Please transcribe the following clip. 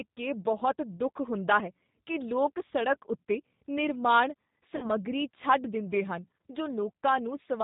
ਕੇ ਬਹੁਤ ਦੁੱਖ ਹੁੰਦਾ ਹੈ ਕੀ ਲੋਕ ਸੜਕ ਉੱਤੇ ਨਿਰਮਾਣ ਸਮੱਗਰੀ ਛੱਡ ਦਿੰਦੇਹਨ ਜੋ ਲੋਕਾਂ ਨੂੰ